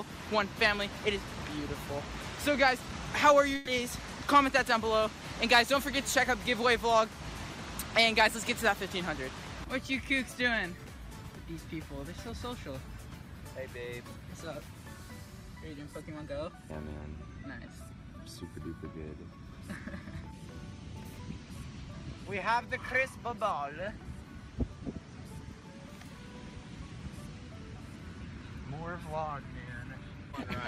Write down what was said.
one family. It is beautiful. So guys, how are your days? Comment that down below. And guys, don't forget to check out the giveaway vlog. And guys, let's get to that 1500. What you kooks doing? These people, they're so social. Hey babe. What's up? Are you doing Pokemon Go? Yeah man. Nice. Super duper good. we have the crisp ball. More vlog, man.